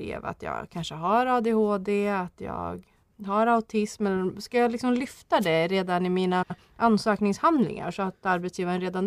brev att jag kanske har ADHD, att jag har autism? Eller ska jag liksom lyfta det redan i mina ansökningshandlingar så att arbetsgivaren redan